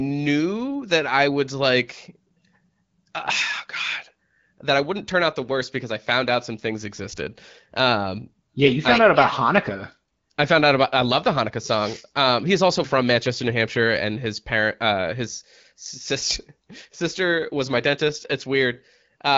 knew that I would like. Uh, God, that I wouldn't turn out the worst because I found out some things existed. Um, yeah, you found out about Hanukkah. I found out about. I love the Hanukkah song. Um, he's also from Manchester, New Hampshire, and his parent, uh, his sister, sister was my dentist. It's weird.